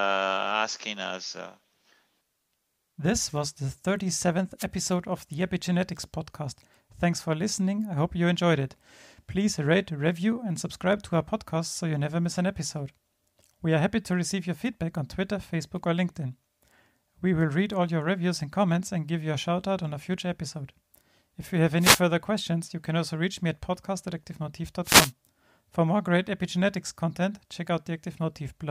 asking us. Uh... This was the 37th episode of the Epigenetics podcast. Thanks for listening. I hope you enjoyed it. Please rate, review, and subscribe to our podcast so you never miss an episode. We are happy to receive your feedback on Twitter, Facebook, or LinkedIn. We will read all your reviews and comments and give you a shout out on a future episode. If you have any further questions, you can also reach me at podcast at activemotif.com. For more great epigenetics content, check out the Active Motif